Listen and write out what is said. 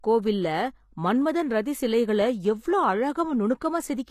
கோவில்ல மன்மதன், ரதி சிலைகள எவ்ளோ அழகா நுணுக்கமா